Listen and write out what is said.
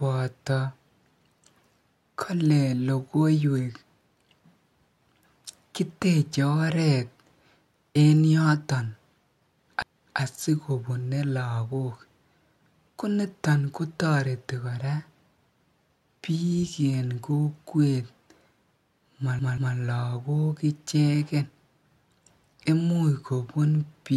kobato kale logoiwek kiteche oret en yoto asikonune lakok konito tareti lakok